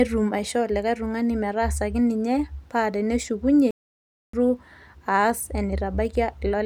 netum aishoo likae tung'ani metaasaki ninye pa teneshukunye nelotu aas enitabaikia ilo